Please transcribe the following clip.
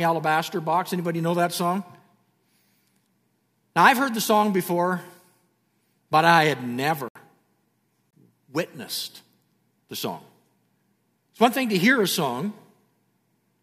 Alabaster Box. Anybody know that song? Now, I've heard the song before, but I had never witnessed the song. It's one thing to hear a song,